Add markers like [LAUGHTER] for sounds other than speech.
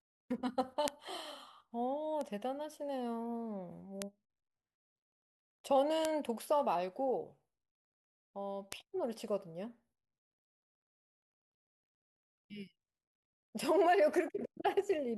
어, 대단하시네요. 뭐, 저는 독서 말고, 어, 피아노를 치거든요. 예. [LAUGHS] 정말요, 그렇게 놀라실